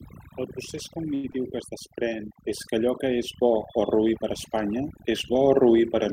El procés cognitiu que es desprén és que allò que és bo o roí per a Espanya és bo o roí per a